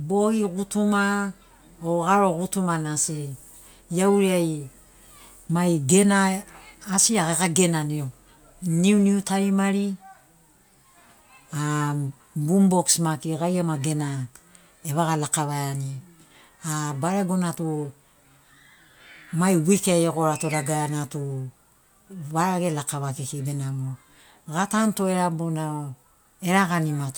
Bogi gutuma o garo gutuma nasi iauriai mai gena asi gagenani niuniu tarimari am bumbox maki gai gema gena evagalakavaiani a baregona tu mai wik ai egorato dagarana tu varage lakava kekei benamo gatanto era bona eraganimato